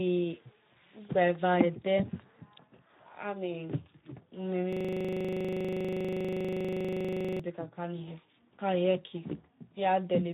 eva bha-ede ami owhonmhe-ebe rie-ek ude eba ya hu- uwhon